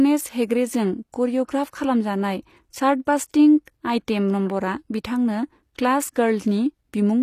गणेश हेगड़ेजों करिय'ग्राफ खालामजानाय chartbusting item नम्बरआ बिथांनो 'ख्लास गार्ल'नि बिमुं